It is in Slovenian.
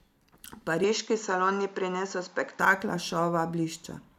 Pariški salon ni prinesel spektakla, šova, blišča.